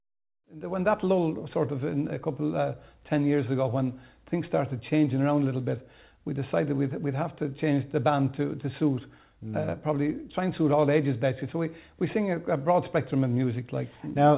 when when the, when that lull sort of in a couple uh, ten years ago when things started changing around a little bit, we decided we'd we'd have to change the band to to suit. Mm. Uh, probably try and suit all ages basically. So we, we sing a, a, broad spectrum of music. Like mm. now,